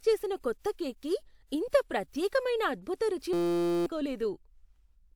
చేసిన కొత్త కేక్కి ఇంత ప్రత్యేకమైన అద్భుత రుచి ఉంటుందనుకోలేదు .